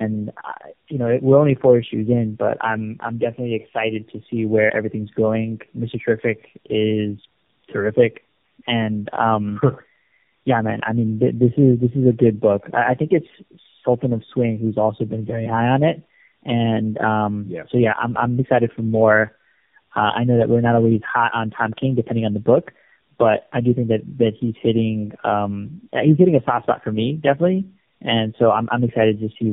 And I, uh, you know it, we're only four issues in, but I'm I'm definitely excited to see where everything's going. Mister Terrific is terrific, and um, yeah, man. I mean, th- this is this is a good book. I-, I-, think it's Sultan of Swing who's also been very high on it, and um, yes. so yeah, I'm I'm excited for more. Uh, I know that we're not always hot on Tom King, depending on the book, but I do think that that he's hitting um, uh, he's hitting a soft spot for me definitely, and so I'm I'm excited to see